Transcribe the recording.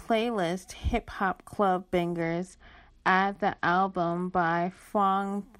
playlist hip hop club bangers add the album by Phuong